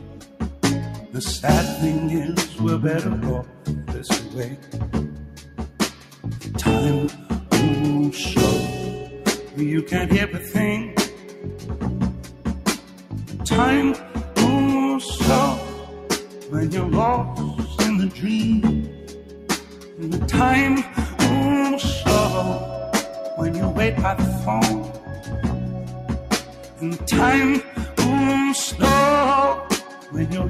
The sad thing is, we're better off this way. Time will show you can't hear a thing. lost in the dream, the time moves slow when you wait by the phone, in the time.